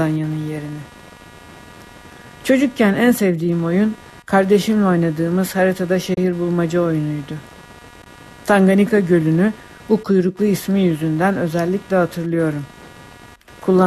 Tanzanya'nın yerini. Çocukken en sevdiğim oyun kardeşimle oynadığımız haritada şehir bulmaca oyunuydu. Tanganyika Gölü'nü bu kuyruklu ismi yüzünden özellikle hatırlıyorum.